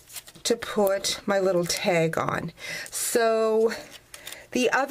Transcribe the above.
to put my little tag on. So the